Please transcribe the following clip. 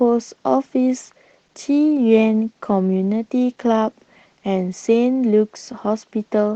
Post Office Ci Yuan Community Club and Saint Luke's Hospital